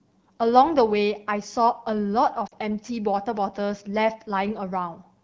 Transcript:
along the way I saw a lot of empty water bottles left lying around